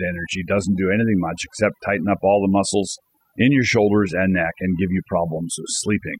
energy doesn't do anything much except tighten up all the muscles in your shoulders and neck and give you problems with sleeping.